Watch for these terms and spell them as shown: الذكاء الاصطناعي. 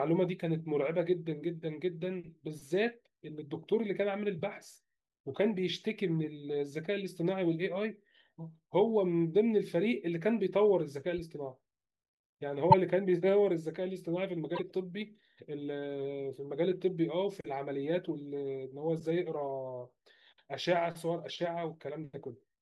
والمعلومة دي كانت مرعبة جدا جدا جدا بالذات ان الدكتور اللي كان عامل البحث وكان بيشتكي من الذكاء الاصطناعي والاي اي هو من ضمن الفريق اللي كان بيطور الذكاء الاصطناعي يعني هو اللي كان بيدور الذكاء الاصطناعي في المجال الطبي ال- في المجال الطبي اه وفي العمليات وان هو ازاي يقرا اشعه صور اشعه والكلام ده كله